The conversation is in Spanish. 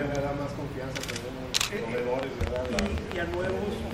le da más confianza a los proveedores, eh, eh, ¿verdad? Y, y, a nuevos. De